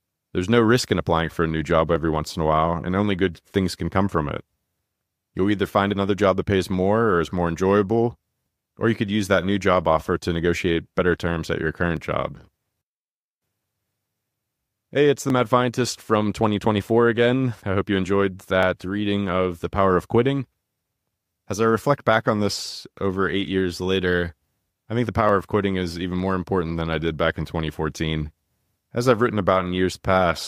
There's no risk in applying for a new job every once in a while, and only good things can come from it. You'll either find another job that pays more or is more enjoyable, or you could use that new job offer to negotiate better terms at your current job. Hey, it's the Mad Fientist from 2024 again. I hope you enjoyed that reading of The Power of Quitting. As I reflect back on this over eight years later, I think The Power of Quitting is even more important than I did back in 2014 as I've written about in years past,